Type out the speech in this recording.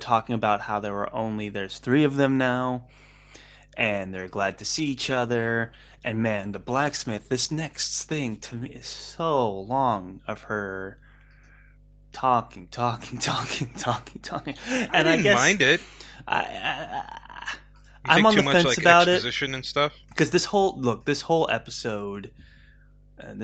talking about how there were only there's three of them now, and they're glad to see each other. And man, the blacksmith, this next thing to me is so long of her talking, talking, talking, talking, talking. And I, didn't I guess, mind it. I, I'm on the much, fence like, about it. and stuff. Because this whole look, this whole episode, and